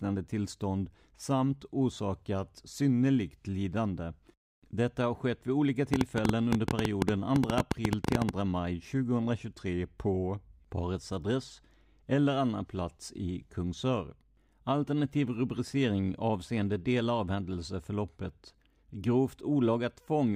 tillstånd samt orsakat synnerligt lidande. Detta har skett vid olika tillfällen under perioden 2 april till 2 maj 2023 på parets adress eller annan plats i Kungsör. Alternativ rubricering avseende delar av händelseförloppet grovt olaga tvång